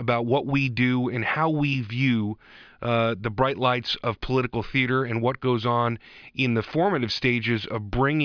about what we do, and how we view uh, the bright lights of political theater and what goes on in the formative stages of bringing